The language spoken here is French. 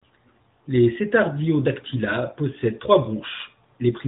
Les Cetartiodactyla possèdent trois bronches, les